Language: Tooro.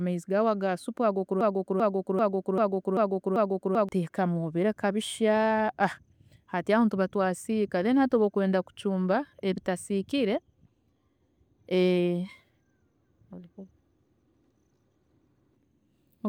amaizi gaawe ga soup agu okurola oteekamu obireka bishya. hati aho nituba twasiika, then hati obu okwenda kucumba ebitasiikire,